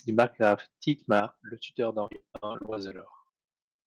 du margrave Thietmar, le tuteur d’Henri I l'Oiseleur.